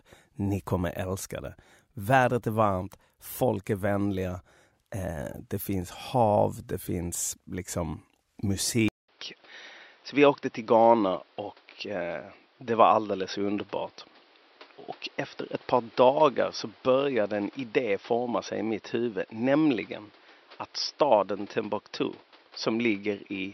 Ni kommer älska det. Vädret är varmt, folk är vänliga, eh, det finns hav, det finns liksom musik. Så vi åkte till Ghana och eh, det var alldeles underbart och efter ett par dagar så började en idé forma sig i mitt huvud, nämligen att staden Timbuktu, som ligger i